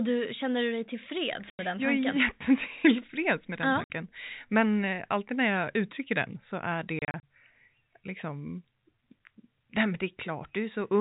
du, känner du dig tillfreds med den tanken? Jag är jättetillfreds med den ja. tanken. Men eh, alltid när jag uttrycker den så är det liksom Nej men det är klart, du är så